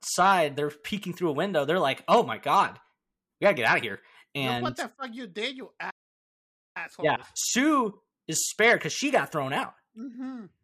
outside, they're peeking through a window. They're like, "Oh my god, we gotta get out of here!" And what the fuck you did, you asshole? Yeah, Sue is spared because she got thrown out. Mm-hmm